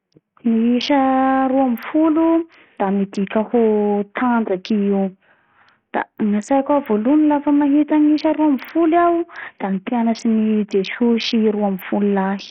Ny isa roa ambifolo da midika ho tanjaky i io da nyatsaiko ao voalohany lafa mahita gnisa roa ambifolo iaho da ny mpianatsiny Jesosy roa ambifolo lahy